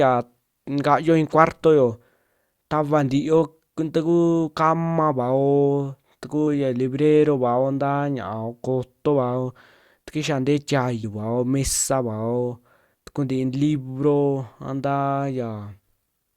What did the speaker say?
ya, ntakayuo i'in cuartoyo tavaa ntiiyo ta kuu kamavaao, ta kuu librerobao ntaa ña'a ntaa ko'oto vao, takixia ntee tiayuvao, mesavao ta kuntii libro a nta'a kaya